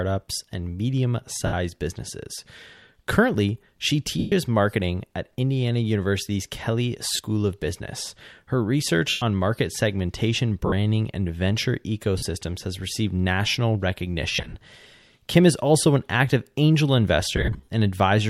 startups, and medium sized businesses. Currently, she teaches marketing at Indiana University's Kelley School of Business. Her research on market segmentation, branding, and venture ecosystems has received national recognition. Kim is also an active angel investor and advisor